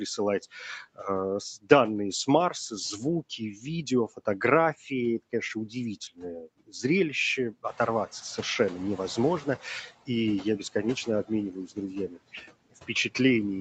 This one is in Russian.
присылать э, данные с Марса, звуки, видео, фотографии. Это, конечно, удивительное зрелище оторваться совершенно невозможно. И я бесконечно обмениваюсь с друзьями впечатлениями